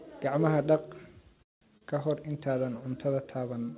Gacmaha dhaq ka hor intaadan cuntada taaban.